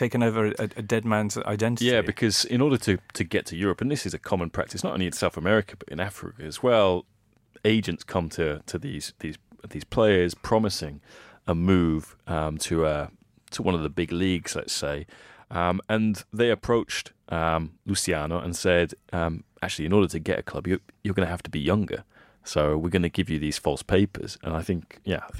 taken over a, a, dead man's identity? Yeah, because in order to, to get to Europe, and this is a common practice not only in South America but in Africa as well, agents come to, to these, these, these players promising a move um, to, uh, to one of the big leagues, let's say. Um, and they approached um, Luciano and said, um, actually, in order to get a club, you, you're going to have to be younger. So we're going to give you these false papers. And I think, yeah, I